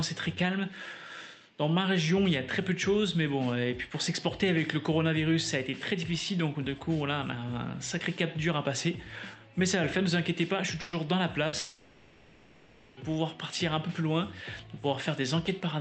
c'est très calme. Dans ma région, il y a très peu de choses, mais bon, euh, et puis pour s'exporter avec le coronavirus, ça a été très difficile, donc de coup, là, on a un sacré cap dur à passer. Mais ça va le faire, ne vous inquiétez pas, je suis toujours dans la place. pouvoir partir un peu plus loin, de pouvoir faire des enquêtes